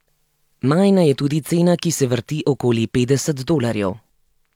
Majna je tudi cena, ki se vrti okoli petdeset dolarjev.